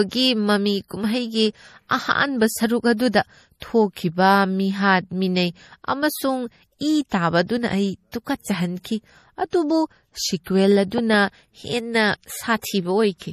ꯃꯃꯤ ꯀꯨꯝꯍꯩꯒꯤ ꯑꯍꯥꯟꯕ ꯁꯔꯨꯛ ꯑꯗꯨꯗ ꯊꯣꯛꯈꯤꯕ ꯃꯤꯍꯥꯠ ꯃꯤꯅꯩ ꯑꯃꯁꯨꯡ ꯏ ꯇꯥꯕ ꯑꯗꯨꯅ ꯑꯩ ꯇꯨꯀꯠꯆꯍꯟꯈꯤ, ꯑꯗꯨꯕꯨ ꯁꯤꯀ꯭ꯋꯦꯜ ꯑꯗꯨꯅ ꯍꯦꯟꯅ ꯁꯥꯊꯤꯕ ꯑꯣꯏꯈꯤ꯫